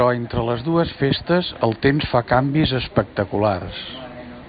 entre les dues festes el temps fa canvis espectaculars.